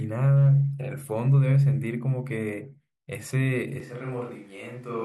nada, en el fondo debe sentir como que ese, ese remordimiento